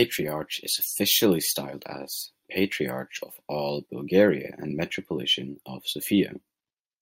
Patriarch is officially styled as "Patriarch of All Bulgaria and Metropolitan of Sofia".